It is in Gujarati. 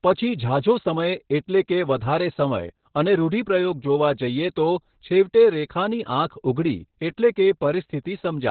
પછી ઝાઝો સમય એટલે કે વધારે સમય અને રૂઢિપ્રયોગ જોવા જઈએ તો છેવટે રેખાની આંખ ઉઘડી એટલે કે પરિસ્થિતિ સમજાઈ